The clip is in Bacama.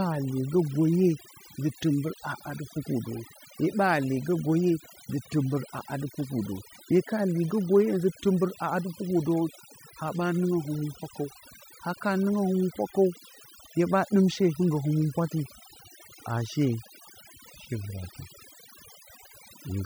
lergə goye nzɨ tɨgbɨrha a dɨ puku dərən iye ɓa lergə goge nzɨ tɨgbɨrha a dɨ puku dərən hye ka lergə goye nzɨ tɨgbɨrha a dɨ puku dərən ha ɓa nɨngə həməpwa kəw haka nɨngə həmə pwa kəw hye ɓa dɨm she gə həməpwati a she shi vərati hɨn